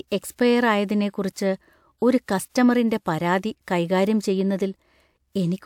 expire ആയതിനെക്കുറിച്ച് ഒരു കസ്റ്റമറിന്‍റെ പരാതി കൈകാര്യം ചെയ്യുന്നതിൽ എനിക്ക്